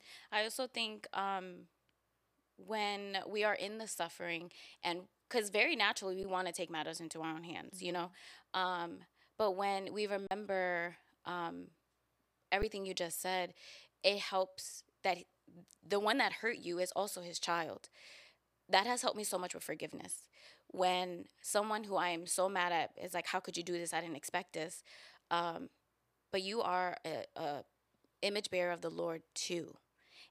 I also think um, when we are in the suffering, and because very naturally we want to take matters into our own hands, mm-hmm. you know, um, but when we remember um, everything you just said, it helps that the one that hurt you is also his child. That has helped me so much with forgiveness. When someone who I am so mad at is like, How could you do this? I didn't expect this. Um, but you are a, a image bearer of the Lord too.